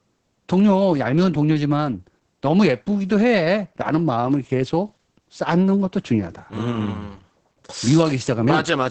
동료 얄미운 동료지만 너무 예쁘기도 해라는 마음을 계속 쌓는 것도 중요하다. 음. 미워하기 시작하면 맞아 맞아.